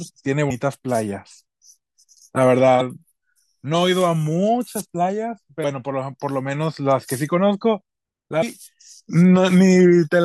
tiene bonitas playas. La verdad, no he ido a muchas playas, pero bueno, por lo, por lo menos las que sí conozco, las aquí, no, ni te